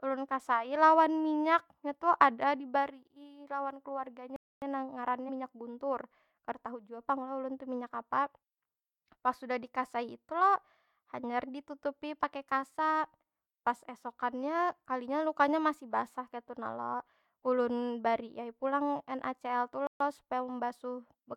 ulun kasai lawan minyak, nya tu ada dibarii lawan keluarganya nang ngarannya minyak guntur. Kada tahu jua pang lah ulun itu minyak apa. Pas sudah dikasai itu lo, hanyar ditutupi pakai kasa. Pas esokannya kalinya lukanya masih basah kaytu na lo. Ulun bari ai pulang nacl tu lo, supaya membasuh